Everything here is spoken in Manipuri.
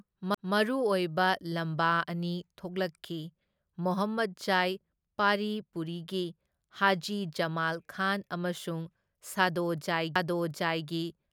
ꯃꯔꯨꯑꯣꯏꯕ ꯂꯝꯕꯥ ꯑꯅꯤ ꯊꯣꯛꯂꯛꯈꯤ, ꯃꯣꯍꯝꯃꯗꯖꯥꯏ ꯄꯥꯔꯤ ꯄꯨꯔꯤꯒꯤ ꯍꯖꯤ ꯖꯃꯥꯜ ꯈꯥꯟ ꯑꯃꯁꯨꯡ ꯁꯥꯗꯣꯖꯥꯏꯒꯤ